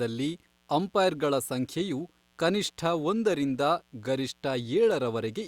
ಆಟದಲ್ಲಿ ಅಂಪೈರ್ಗಳ ಸಂಖ್ಯೆಯು ಕನಿಷ್ಠ ಒಂದರಿಂದ ಗರಿಷ್ಠ ಏಳರವರೆಗೆ